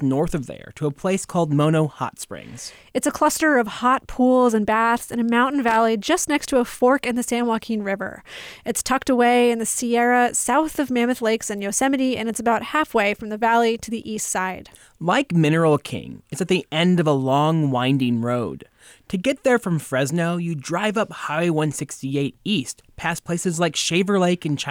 north of there to a place called Mono Hot Springs. It's a cluster of hot pools and baths in a mountain valley just next to a fork in the San Joaquin River. It's tucked away in the Sierra south of Mammoth Lakes and Yosemite, and it's about halfway from the valley to the east side. Like Mineral King, it's at the end of a long, winding road. To get there from Fresno, you drive up Highway 168 east, past places like Shaver Lake and